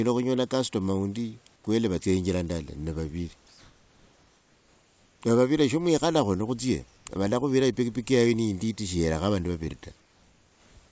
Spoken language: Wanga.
khunyola customer wundi kweli vatsia injira ndala ni vaviri, novavira shi mwikhala khuno khutsie. Valakhuvirae pikipiki yeo ni inditi shiyerakho vandu vaviri ta.